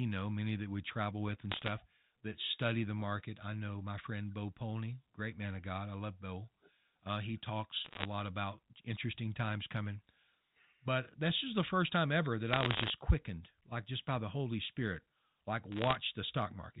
know, many that we travel with and stuff that study the market. I know my friend Bo Polny, great man of God. I love Bo. Uh, he talks a lot about interesting times coming. But this is the first time ever that I was just quickened, like just by the Holy Spirit like watch the stock market.